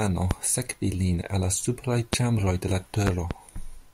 sekvi lin al la supraj ĉambroj de la turo.